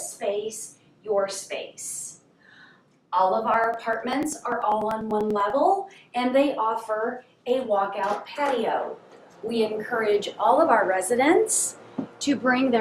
space your space. All of our apartments are all on one level and they offer a walkout patio. We encourage all of our residents to bring their